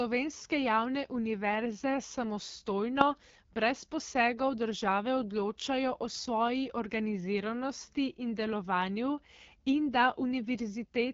slovenske javne univerze samostojno, brez posegov države odločajo o svoji organiziranosti in delovanju in da univerzitetna